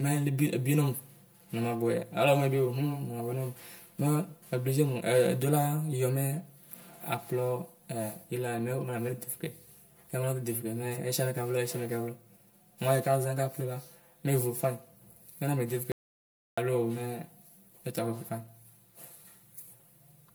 nɩebɩ nɔmɔ nabʋɛyɛ alo amo yɛbɩo mɛ namabʋɛ nɔmɩ ohʋm namabʋɛ nɔmʋ mɛ. Ɛblɩzɩ nʋ ɛdola yɔ mɛ akplɔ ɛɛ ɩlanu mɛ ʋnamedefʋ kɛ kɔnamedefʋ kɛ mɛ ɛyɩsaʋɩ mɛ ɛkavlɔ anakaplɔɛ la mɛ evo fanyɩ mɛ namedefʋ kɛ alʋo mɛ ɛtʋ abʋɛ kɛ fanyɩ